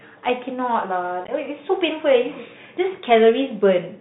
I cannot lah that one is so painful eh is just calories burnt